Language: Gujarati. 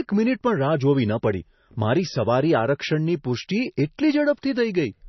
એક મિનિટ પણ રાહ જોવી ન પડી. મારી સવારી આરક્ષણની પુષ્ટિ એટલી ઝડપથી થઈ ગઈ!